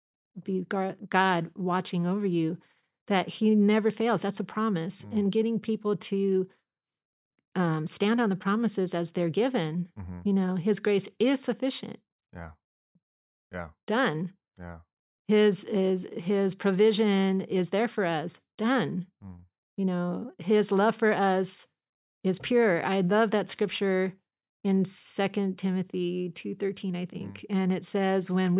be God watching over you, that He never fails. That's a promise. Mm-hmm. And getting people to um, stand on the promises as they're given, mm-hmm. you know, His grace is sufficient. Yeah. Yeah. Done. Yeah. His is His provision is there for us. Done. Mm. You know, His love for us is pure. I love that scripture in Second Timothy 2:13 I mm. think mm. and it says when